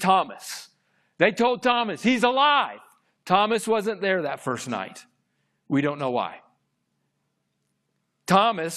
Thomas, they told Thomas, he's alive. Thomas wasn't there that first night. We don't know why. Thomas